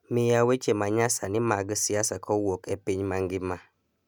miya weche ma nyasani mag siasa kowuok e piny mangima